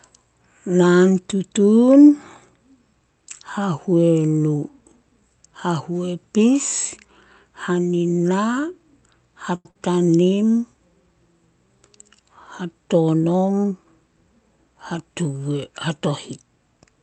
Naan tutuun, hahuenu, hahuepis, hanina, hatanim, hatonom, hatohit